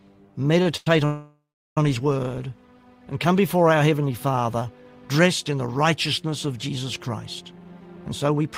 meditate on His Word, and come before our Heavenly Father dressed in the righteousness of Jesus Christ. And so we